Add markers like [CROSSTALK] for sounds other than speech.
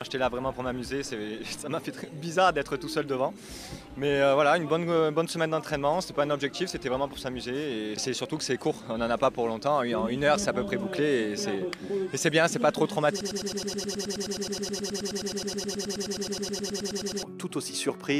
J'étais là vraiment pour m'amuser, [LAUGHS] ça m'a fait bizarre d'être tout seul devant. Mais euh, voilà, une bonne, euh, bonne semaine d'entraînement, c'était pas un objectif, c'était vraiment pour s'amuser. Et c'est surtout que c'est court, on n'en a pas pour longtemps. en une heure, c'est à peu près bouclé et c'est bien, c'est pas trop traumatisant, tout aussi surprise,